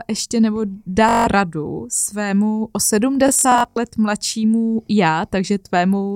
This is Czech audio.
ještě nebo dát radu svému o 70 let mladšímu já, takže tvému